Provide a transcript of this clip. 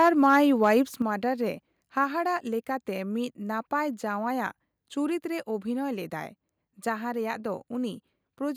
ᱢᱟᱭ wife's murder ᱨᱮ ᱦᱟᱦᱟᱲᱟᱜ ᱞᱮᱠᱟᱛᱮ ᱢᱤᱫ ᱱᱟᱯᱟᱭ ᱡᱟᱣᱟᱭ ᱟᱜ ᱪᱩᱨᱤᱛ ᱨᱮ ᱚᱵᱷᱤᱱᱚᱭ ᱞᱮᱫᱟᱭ, ᱡᱟᱦᱟᱸ ᱨᱮᱭᱟᱜ ᱫᱚ ᱩᱱᱤ